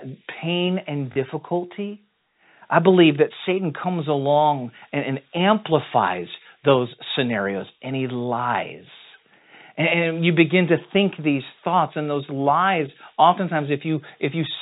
pain and difficulty, I believe that Satan comes along and, and amplifies those scenarios and he lies and you begin to think these thoughts and those lies oftentimes if you if you sit